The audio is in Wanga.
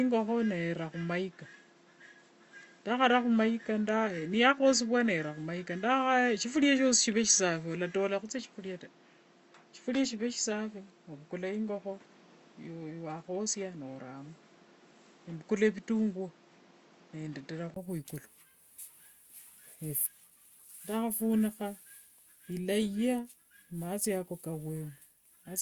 ingokho nera khumayika ndakhara khumayika shifuria esho shive shisafi olatolakho sa sifuria taa, shifuria shive shisafi ovukula ingokho yaukhosia norakho, novukula vitunguo nendeterakho kwikulu, nefunikha ndakhafunikha ilaya mathi ako kawemo, mathi